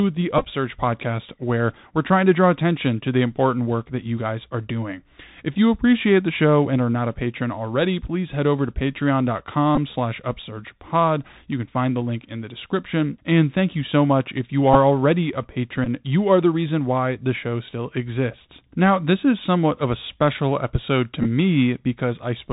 the Upsurge podcast, where we're trying to draw attention to the important work that you guys are doing. If you appreciate the show and are not a patron already, please head over to patreon.com slash upsurgepod. You can find the link in the description. And thank you so much if you are already a patron. You are the reason why the show still exists. Now, this is somewhat of a special episode to me because I spoke